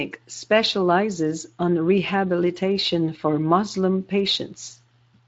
specializes on rehabilitation for Muslim patients.